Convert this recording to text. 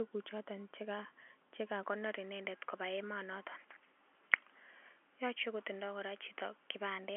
tuguk choto che kagonor inendet koba emonoto. Yoche kotindo kora chito kipandet